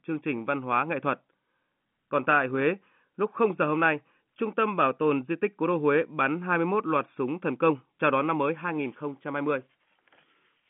chương trình văn hóa nghệ thuật. Còn tại Huế, lúc 0 giờ hôm nay, Trung tâm Bảo tồn Di tích Cố đô Huế bắn 21 loạt súng thần công chào đón năm mới 2020.